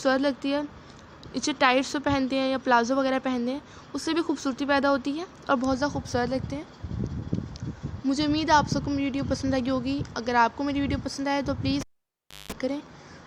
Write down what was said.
खूबसूरत लगती है इसे टाइट्स पहनते हैं या प्लाजो वगैरह पहनते हैं उससे भी खूबसूरती पैदा होती है और बहुत ज़्यादा खूबसूरत लगते हैं मुझे उम्मीद है आप सबको मेरी वीडियो पसंद आई होगी अगर आपको मेरी वीडियो पसंद आए तो प्लीज़ करें